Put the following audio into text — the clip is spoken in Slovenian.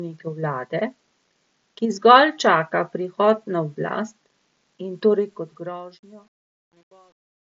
neke vlade, ki zgolj čaka prihod na oblast in torej kot grožnjo njegovi